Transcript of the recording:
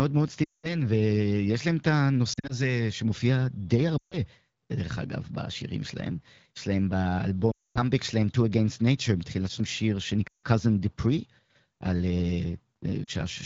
מאוד סטילי ויש להם את הנושא הזה שמופיע די הרבה, דרך אגב, בשירים שלהם. יש להם באלבום הקאמבק שלהם, To Against Nature, מתחילת שנות שיר שנקרא Cousin Depree, על uh, שה,